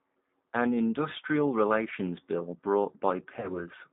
An industrial relations bill brought by Powers